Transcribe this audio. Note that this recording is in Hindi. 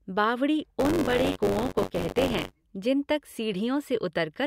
बावड़ी उन बड़े कुओं को कहते हैं जिन तक सीढ़ियों से उतरकर